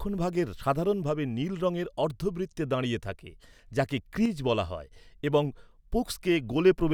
রক্ষণভাগে সাধারণভাবে নীল রংয়ের অর্ধবৃত্তে দাঁড়িয়ে থাকে, যাকে ক্রিজ বলা হয় এবং পুকসকে গোলে প্রবেশ